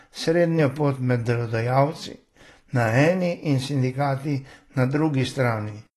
srednjo pot med delodajalci na eni in sindikati na drugi strani.